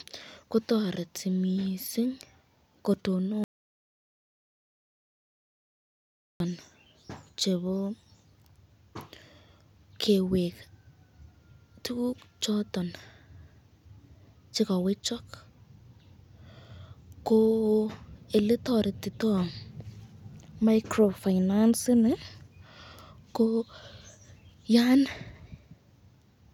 kotoreti mising kotonon chebo kewek tuguk choton che kowechok ko ele toretito microfinance ini ko yan